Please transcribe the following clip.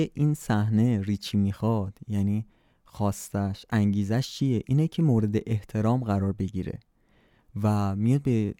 این صحنه ریچی میخواد یعنی خواستش انگیزش چیه اینه که مورد احترام قرار بگیره و میاد به